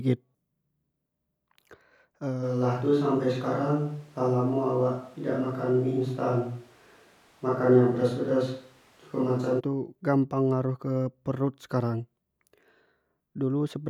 dikit lah tu sampai sekarang lah lamo awak idak makan mie instan, makan yang pedes- pedes segalo macam tu gampang gampang ngaruh ke perut sekarang, dulu se